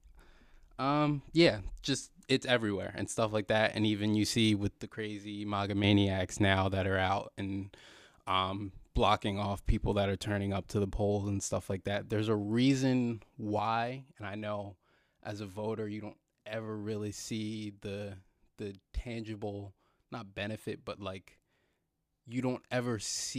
um yeah just it's everywhere and stuff like that. And even you see with the crazy MAGA maniacs now that are out and um, blocking off people that are turning up to the polls and stuff like that. There's a reason why, and I know as a voter you don't ever really see the the tangible not benefit but like you don't ever